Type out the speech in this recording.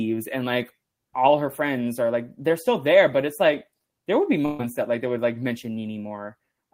and like all her friends are like they're still there, but it's like there would be moments that like they would like mention Nini more.